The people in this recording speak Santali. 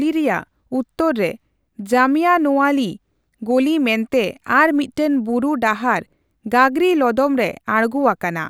ᱜᱚᱞᱤᱨᱮᱭᱟᱜ ᱩᱛᱛᱚᱨ ᱨᱮ ᱡᱟᱢᱤᱭᱟᱱᱳᱣᱟᱞᱤ ᱜᱚᱞᱤ ᱢᱮᱱᱛᱮ ᱟᱨ ᱢᱤᱫᱴᱟᱝ ᱵᱩᱨᱩ ᱰᱟᱦᱟᱨ ᱜᱟᱜᱽᱨᱤ ᱞᱚᱫᱚᱢ ᱨᱮ ᱟᱬᱜᱳ ᱟᱠᱟᱱᱟ